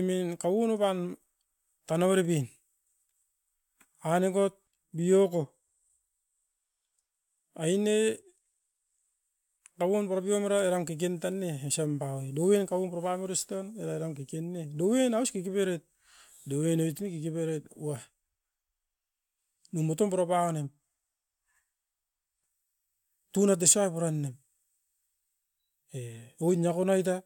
Ainemin kauno pan tauna biripin, nanga nekot bioko. Aine tauam purapi amera eram kikin tan ne esambaui doian kabupera panioristan era orain keken ne doven ois kekepeiroit. Doven ois tunae kekeperoit pua, niumoton pura paunim tunat disoia puran nem oin naikunoit a